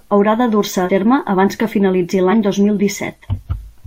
haurà de dur-se terme abans que finalitzi l'any dos mil disset.